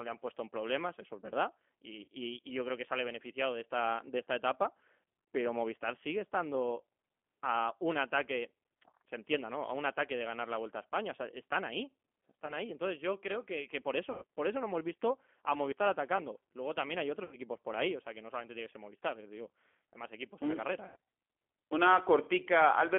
le han puesto en problemas, eso es verdad, y, yo creo que sale beneficiado de esta, de esta etapa, pero Movistar sigue estando a un ataque, se entienda, ¿no? A un ataque de ganar la Vuelta a España, o sea, están ahí, están ahí. Entonces yo creo que, por eso, por eso no hemos visto a Movistar atacando. Luego también hay otros equipos por ahí, o sea que no solamente tiene que ser Movistar, eh, digo, hay más equipos en la mm. carrera, Una cortica, Albert,